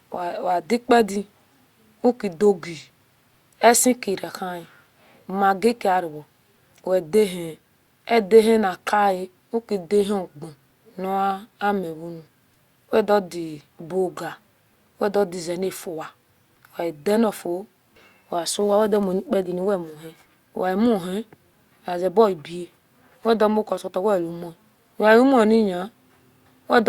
udipadi ukidogi esikerahn maggi keareo edanien edanienakae wadahiengon namiun wedida boga wedoi zlafua wedilofu wereuwe wediomuni padino wemuhi weimuni oba we domokusota wedumi weumumi